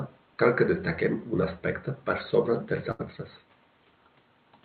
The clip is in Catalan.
cal que destaquem un aspecte per sobre dels altres.